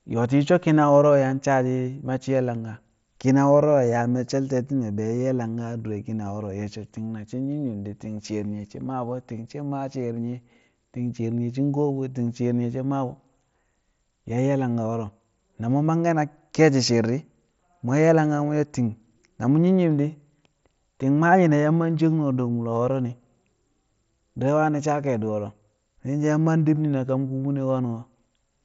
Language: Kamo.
yo̱o̱ti̱ shi̱ so̱ ki̱na wo̱ro̱ yang saa shi̱ ma shi ye̱ langka ki̱na wo̱ro̱ a yaa me̱cce̱l te̱ti̱me̱ be̱ yang ye̱ langka a dure ki̱na wo̱ro̱ ye̱ so̱ ti̱ng na shi̱ nyi̱m nƴi̱m di̱ ti̱ng shi̱i̱r shi̱ maa bu̱ ti̱ng shi̱ maa shi̱i̱r nyi ti̱ng shi̱ kuwo bu̱ ti̱ng shi̱ maa bu̱ yang ye langka wo̱ro̱ na mu̱ mangke̱ na ke̱e̱shi̱ shi̱i̱r di̱ mu̱ yang ye̱ langka mu̱ so̱ ti̱ng na mu̱ nyi̱m nyi̱m di̱ ti̱ng maa nyine Yamba cekno a du̱ku̱m lo̱o̱ wo̱ro̱ ni di̱ɪe̱ wani̱ saa ke̱e̱di̱ wo̱ro̱ mu̱ so̱ Yamba di̱bnɪn a kam kubine ko̱nu̱n